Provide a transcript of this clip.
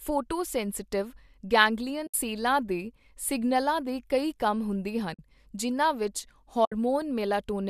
photosensitive ganglion ਸੈੱਲਾਂ ਦੇ ਸਿਗਨਲਾਂ ਦੇ ਕਈ ਕੰਮ ਹੁੰਦੇ ਹਨ ਜਿਨ੍ਹਾਂ ਵਿੱਚ ਹਾਰਮੋਨ ਮੇਲਾਟੋਨਿਨ